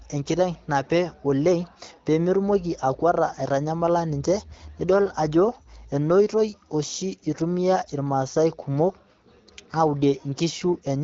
enkiteng nape oleng pee emtumoki akwata aitanyamala ninche, nidol ajo ena oitoi oshi eitumia irmaasai kumok aaud nkishu enye